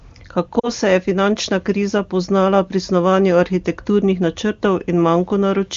Kako se je finančna kriza poznala pri snovanju arhitekturnih načrtov in manku naročil?